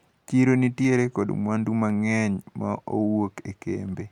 Chiro ni nitiere kod mwandu mang`eny mowuok e kembe.